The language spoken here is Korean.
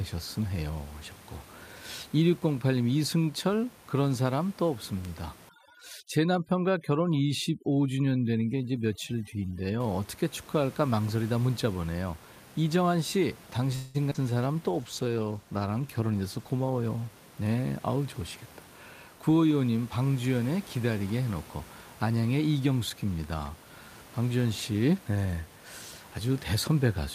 보내셨음 해요. 하셨고. 2608님, 이승철, 그런 사람 또 없습니다. 제 남편과 결혼 25주년 되는 게 이제 며칠 뒤인데요. 어떻게 축하할까 망설이다 문자 보내요. 이정환 씨, 당신 같은 사람 또 없어요. 나랑 결혼해줘서 고마워요. 네, 아우 좋으시겠다. 구호요님 방주연의 기다리게 해놓고 안양의 이경숙입니다. 방주연 씨, 네, 아주 대선배